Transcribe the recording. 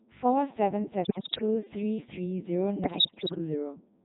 four seven seven two three three zero nine two zero